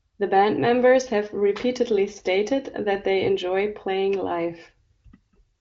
The band members have repeatedly stated that they enjoy playing live.